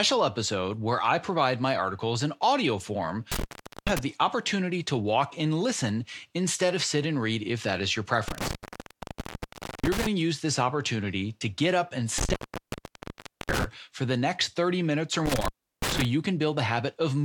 episode where I provide my articles in audio form the opportunity to walk and listen instead of sit and read if that is your preference. going to use this opportunity to get up and for the next 30 minutes or you can build the habit of